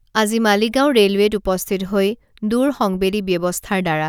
আজি মালিগাঁও ৰেলৱেত উপস্থিত হৈ দূৰসংবেদী ব্যৱস্থাৰ দ্বাৰা